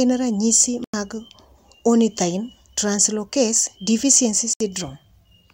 ranyisi mag Ornithine translocase deficiency syndrome?